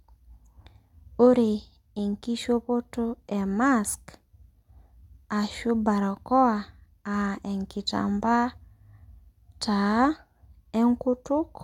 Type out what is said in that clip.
Ore enkishopoto e mask, aashu barakoa, aa enkitambaa enkutuk